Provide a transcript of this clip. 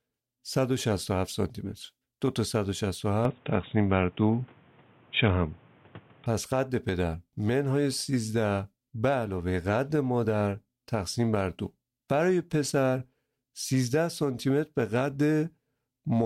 167 سانتیمتر دو تا 167 تقسیم بر دو میشه هم پس قد پدر منهای 13 به علاوه قد مادر تقسیم بر دو برای پسر 13 سانتی متر به قد